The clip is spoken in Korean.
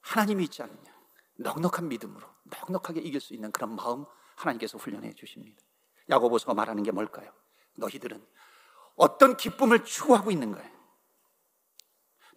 하나님이 있지 않느냐. 넉넉한 믿음으로 넉넉하게 이길 수 있는 그런 마음 하나님께서 훈련해 주십니다. 야고보서가 말하는 게 뭘까요? 너희들은 어떤 기쁨을 추구하고 있는 거예요.